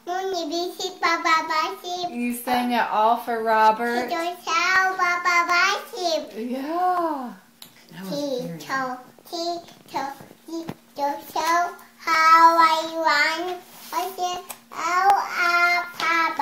You sang it all for Robert. He tell Baba Yeah.